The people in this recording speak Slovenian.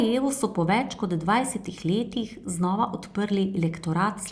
so po več kot dvajsetih letih znova odprli lektorat